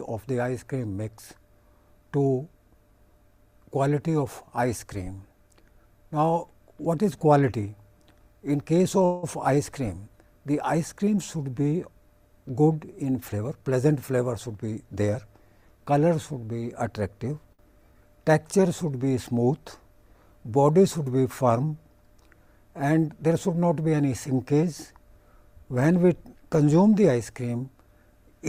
of the ice cream mix to quality of ice cream. Now, what is quality? In case of ice cream, the ice cream should be good in flavor, pleasant flavor should be there, color should be attractive, texture should be smooth, body should be firm, and there should not be any sinkage. When we consume the ice cream,